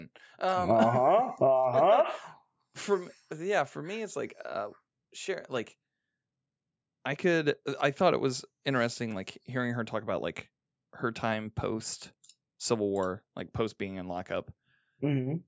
Um, uh huh. Uh huh. from yeah, for me, it's like uh, share like. I could. I thought it was interesting, like hearing her talk about like her time post Civil War, like post being in lockup, mm-hmm.